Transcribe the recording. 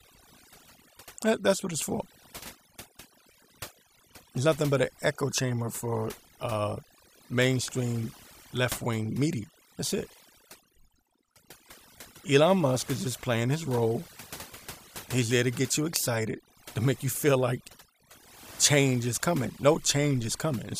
That's what it's for. It's nothing but an echo chamber for uh, mainstream left wing media. That's it. Elon Musk is just playing his role. He's there to get you excited, to make you feel like change is coming. No change is coming. It's